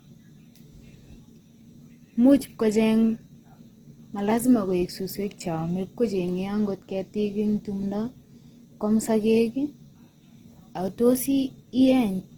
much ibkocheng malasima koek suswek cheame, ibkocheng'ei angot ketik eng tumdo, kwam sogek, atos ieny